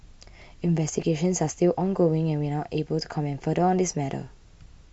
investigations are still ongoing and we are not able to comment further on this matter